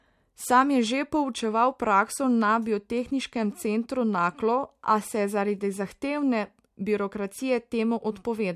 Sam je že poučeval prakso na Biotehniškem centru Naklo, a se je zaradi zahtevne birokracije temu odpovedal.